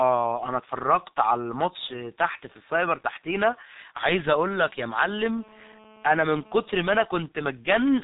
اه انا اتفرجت على الماتش تحت في السايبر تحتينا عايز اقول لك يا معلم انا من كتر ما انا كنت متجن